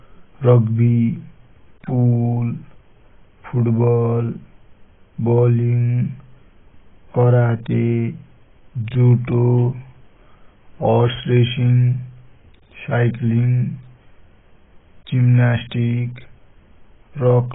rugby, pool, football, bowling, karate, judo, horse racing, cycling, gymnastic, रक